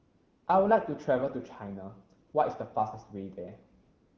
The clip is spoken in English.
I would like to travel to China what is the fastest way there